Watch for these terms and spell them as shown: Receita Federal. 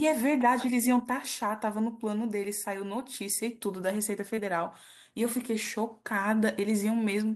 é verdade, eles iam taxar, tava no plano deles, saiu notícia e tudo da Receita Federal. E eu fiquei chocada, eles iam mesmo